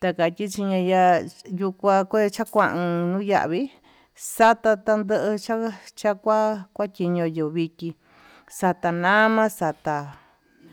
takachi xhinaya'á, yuu kua kue chakuan kuyavi xhatan tanyo xhiyá chakua kuachino yuu viki xata nama xata